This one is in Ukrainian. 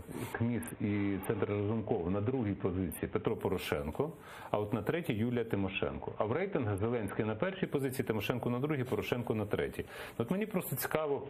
КМІС і Центр Розумков на другій позиції Петро Порошенко, а от на третій Юлія Тимошенко. А в рейтингах Зеленський на першій позиції, Тимошенко на другій, Порошенко на третій. От мені просто цікаво.